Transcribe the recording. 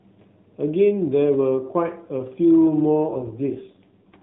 again there were quite a few more of these